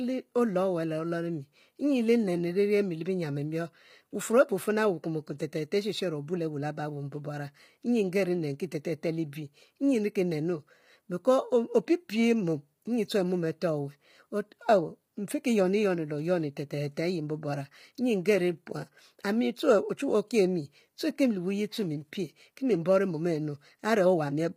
olo acwa alole mi, nyi lenem li rie mi le binyiam e'mior, wufuor awu fina te le le nshero obuel awo mbora nyi ngen nenki tevte te libi nyi nriki nenu, opie pie mom nyi the mom afiki yuonue, mfiki yuone te te te le ayi nbubura ngeri mkpo and mi tue ochuwue okie mi, tue ki le wuye tue mi mpie ki mboro mo e'nu. a're owami